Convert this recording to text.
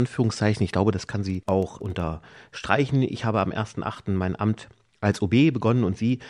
Anführungszeichen. Ich glaube, das kann sie auch unterstreichen. Ich habe am 1.8. mein Amt als OB begonnen und sie